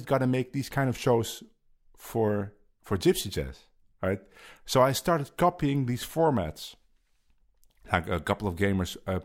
got to make these kind of shows for for gypsy jazz, right? So I started copying these formats, like a couple of gamers uh,